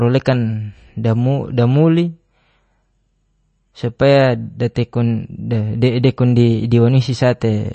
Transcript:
lekan damuli, supaya de konde dewa nusi sa tei